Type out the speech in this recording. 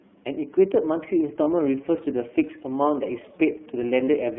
an equated monthly instalment refers to the fixed amount that is paid to the lender every